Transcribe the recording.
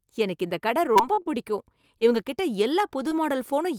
எனக்கு இந்த கடை ரொம்ப பிடிக்கும். இவங்ககிட்ட எல்லா புது மாடல் ஃபோனும்